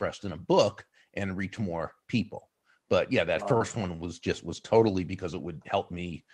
expressed in a book and reach more people. But yeah, that wow. first one was just was totally because it would help me